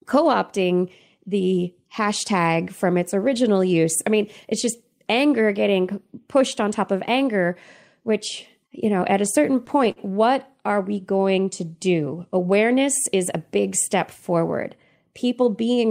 co-opting the hashtag from its original use. I mean, it's just anger getting pushed on top of anger, which you know, at a certain point, what are we going to do? Awareness is a big step forward. People being